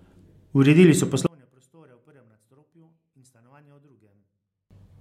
Uredili so poslovne prostore v prvem nadstropju in stanovanja v drugem.